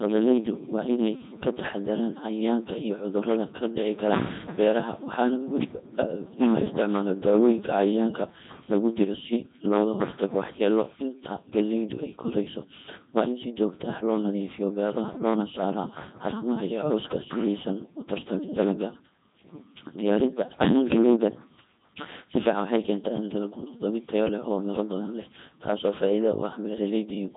Beeralaydu waa inay ka taxadaraan cayayaanka iyo cudurada ka dhici kara beeraha, waxaana muhiim ah in la isticmaalo daawooyinka cayayaanka lagu dilo si looga hortago waxyeello. Inta galleydu ay korayso, waa in si joogto ah loo nadiifiyaa beeraha loona saaraa haramaha iyo cawska si aysan u tartamin dalagga. Diyaarinta galleyda si fiican waxay keentaa in dalaggu noqdo mid tayo leh oo miro badan leh, taasoo faa’iido u ah beeraleyda iyo